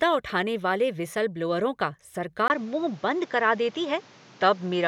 उठाने वाले व्हिसल ब्लोअरों का सरकार मुंह बंद करा देती है तब मेरा